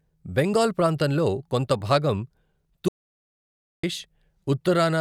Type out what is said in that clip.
బెంగాల్ ప్రాంతంలో కొంత భాగం బంగ్లాదేశ్, ఉత్తరాన